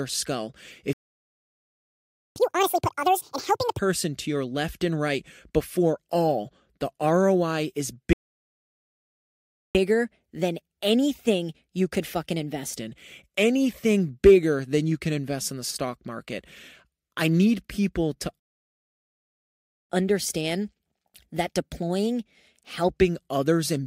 skull. If you honestly put others and helping the person to your left and right before all, the ROI is bigger than anything you could fucking invest in, anything bigger than you can invest in the stock market. I need people to understand that deploying, helping others, and